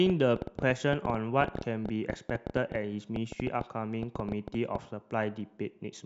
the question on what can be expected at is ministry upcoming Committee of Supply debate next